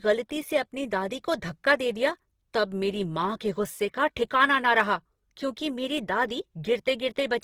गलती से अपनी दादी को धक्का दे दिया तब मेरी माँ के गुस्से का ठिकाना न रहा क्योंकि मेरी दादी गिरते गिरते बची